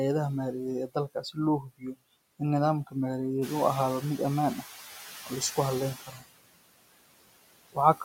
hay’adaha maaliyadeed ee dalka si loo hubiyo in nidaamka maaliyadeed uu ahaado mid ammaan ah oo la isku halleyn karo. Waxa